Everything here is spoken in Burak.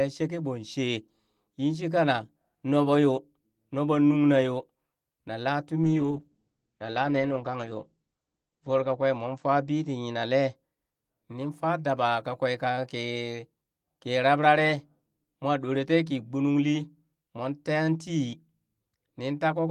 shikeeɓoon she, yinshi kana noɓo yoo noɓon nungna yoo, nalaa tumi yoo nalaa nee nung kang yoo, voro kakwee mun faa bii tii yinalee nin faa daba kakwee, ka ki ki rabraree moo ɗoree tee ki gbonungli mon tee tii ninta kakwee